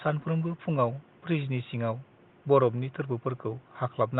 सानफ्रोमबो फुंआव फ्रिजनि सिङाव बरफनि थोरफोफोरखौ